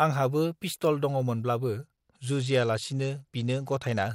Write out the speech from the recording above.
आंहाबो पिस्तल दङमोनब्लाबो जुजियालासिनो बिनो गथायना